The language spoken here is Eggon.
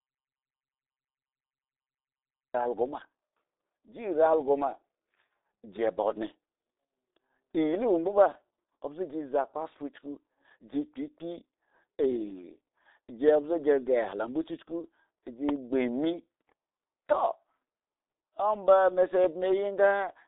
algo ma, jiri also ma ji bo odne, iyili wo mbo ba obze jizi akpatspe chuku ji kpikpi ji ghre ehalaa chuchuku ji gbo amin tuu, amba me se mbiji